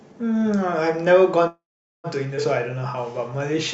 um no I've never gone to Indonesia so I don't know how about Malaysia